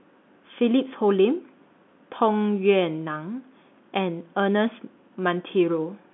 Philip Hoalim Tung Yue Nang and Ernest Monteiro